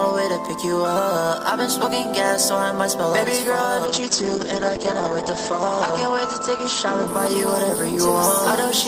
way to pick you up. I've been smoking gas, so I might smell like Baby girl, I miss you too, and I cannot wait to fall. I can't wait to take a shot and buy you whatever you want. I know she